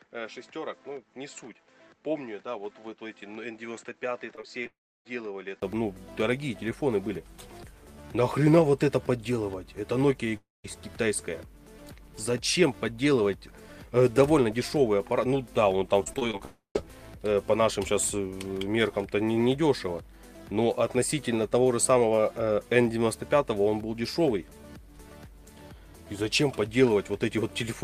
э, шестерок, ну, не суть. Помню, да, вот, вот эти N95 ну, там серию подделывали, это, ну, дорогие телефоны были. Нахрена вот это подделывать? Это Nokia X6 китайская. Зачем подделывать э, довольно дешевый аппарат? Ну да, он там стоил, Э, по нашим сейчас э, меркам-то не, не дешево. Но относительно того же самого N95 э, он был дешевый. И зачем подделывать вот эти вот телефоны,